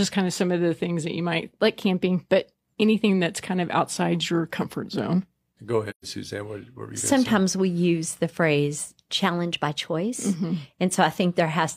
just kind of some of the things that you might like camping, but anything that's kind of outside your comfort zone. Go ahead, Suzanne. What, what were you Sometimes say? we use the phrase challenge by choice. Mm-hmm. And so I think there has